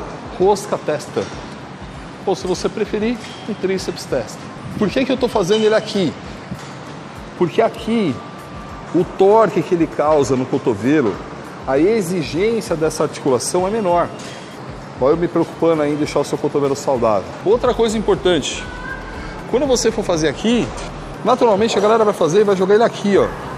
rosca-testa, ou se você preferir, um tríceps testa. Por que, que eu estou fazendo ele aqui? Porque aqui o torque que ele causa no cotovelo a exigência dessa articulação é menor. Olha eu me preocupando aí em deixar o seu cotovelo saudável. Outra coisa importante, quando você for fazer aqui, naturalmente a galera vai fazer e vai jogar ele aqui, ó.